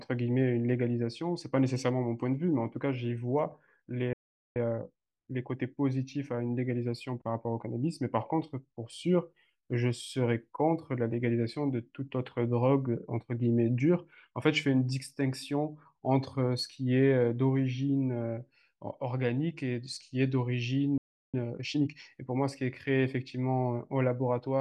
entre guillemets, à une légalisation. C'est pas nécessairement mon point de vue, mais en tout cas, j'y vois les, euh, les côtés positifs à une légalisation par rapport au cannabis, mais par contre, pour sûr, je serais contre la légalisation de toute autre drogue, entre guillemets, dure. En fait, je fais une distinction entre ce qui est euh, d'origine euh, or- organique et ce qui est d'origine euh, chimique. Et pour moi, ce qui est créé effectivement euh, au laboratoire,